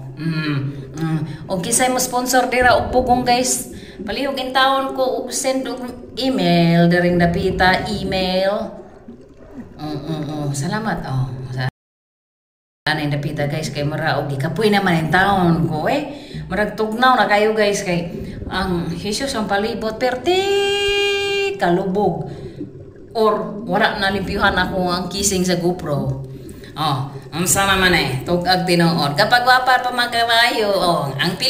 hmm, mm, oke okay, saya mau sponsor tera upukong guys, paling in taon ko send email dari dapita email, Oo, oh, oo, oh, oo. Oh. Salamat. Oh, sa ta ning dapita guys kay mara og gikapoy naman in town ko eh. Marag tugnaw na kayo guys kay ang Jesus ang palibot perti kalubog or wala na limpyuhan ako ang kissing sa GoPro. Oh, ang sana man eh, tugag tinuod. Kapag wapar pa magkabayo, oh, ang